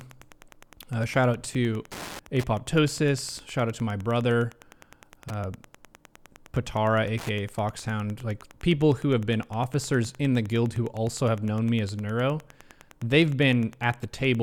uh, shout out to Apoptosis, shout out to my brother, uh, Patara, aka Foxhound, like people who have been officers in the guild who also have known me as Neuro, they've been at the table